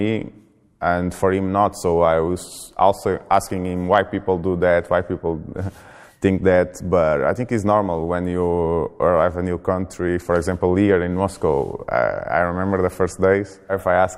me and for him not. So I was also asking him why people do that, why people think that. But I think it's normal when you arrive a new country. For example, here in Moscow, I, I remember the first days. If I ask